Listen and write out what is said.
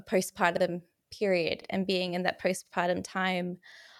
postpartum period and being in that postpartum time